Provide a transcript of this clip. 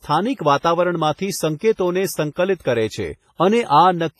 સ્થાનિક વાતાવરણમાંથી સંકેતોને સંકલિત કરે છે અને આ નક્કી